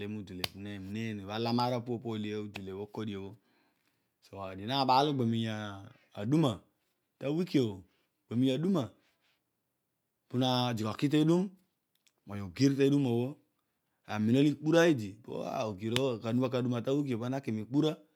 nale mudule po ne muneen, obho ala maar apu bho, po olo udule obham obaraka awiin bho